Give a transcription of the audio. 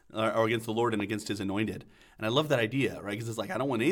uh, or against the Lord and against his anointed. And I love that idea, right? Because it's like, I don't want anything